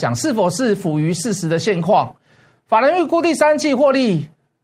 讲，是否是符于事实的现况。法人预估第三季获利